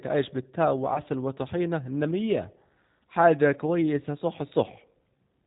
عيش بتاو وعسل وطحينة انما اييه، حاجة صح الصح